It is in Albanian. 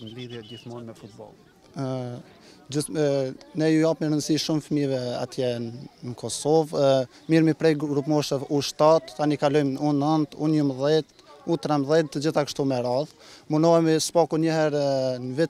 në lidhje gjithmonë me futbolë? Ne ju japë në nësi shumë fëmijve atje në Kosovë, mirëmi prej grupë moshtëve u 7, tani kalujem në u 9, u 11, u 13, të gjitha kështu me radhë. Munohemi spaku njëherë në vitë